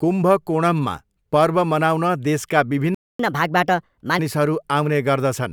कुम्भकोणममा पर्व मनाउन देशका विभिन्न भागबाट मानिसहरू आउने गर्दछन्।